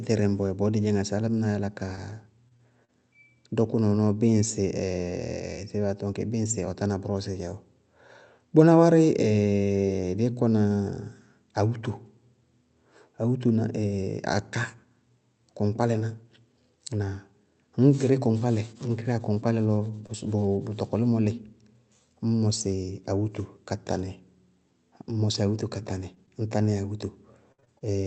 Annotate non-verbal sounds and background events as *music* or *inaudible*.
gbɛtɛrɛ ñbɔɔyɛ bɔɔ dí dzɩñŋá sɩ álámɩnáá yála ka dɔkʋ na ɔ nɔɔ bíɩ ŋsɩ *hesitation* sɩbééé baá tɔñ kɩ, bíɩ ŋsɩ ɔ tána brɔɔsɩí dzɛ bɔɔ. Bʋná wárí, *hesitation* dɩí kɔna awúto, awúto na *hesitation* aká kʋŋkpálɛná, ŋnáa? Ŋñ gɩrí kʋŋkpálɛ, ñ gɩríyá kʋŋkpálɛ, ñ gɩríyá kʋŋkpálɛ lɔ bʋ sʋmɔ bʋ bʋ tɔkɔlímɔ líɩ, ññ mɔsɩ awúto ka tanɩ, ññ mɔsɩ awúto ka tanɩ ñ taníyá awúto